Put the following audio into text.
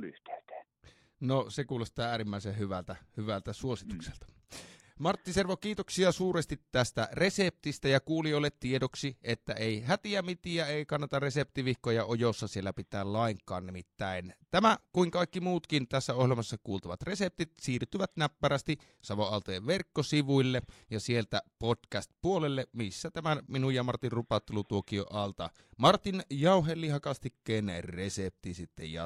yhteyteen. No se kuulostaa äärimmäisen hyvältä, hyvältä suositukselta. Mm. Martti Servo, kiitoksia suuresti tästä reseptistä ja kuulijoille tiedoksi, että ei hätiä mitiä, ei kannata reseptivihkoja ojossa siellä pitää lainkaan. Nimittäin tämä, kuin kaikki muutkin tässä ohjelmassa kuultavat reseptit, siirtyvät näppärästi Savo Alteen verkkosivuille ja sieltä podcast-puolelle, missä tämän minun ja Martin rupattelutuokio alta Martin jauhelihakastikkeen resepti sitten